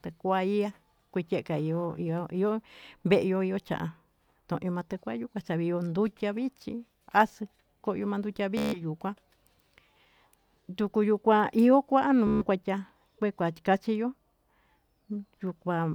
io kue tyie'ka io io ve'eyo io cha'a to'yo ma t+kua yukua savio ndutya vichi as+ koyo ma ndutyi vichi yukua tuku yukua io kua'an ma numa kutya kue kachiyo io yukua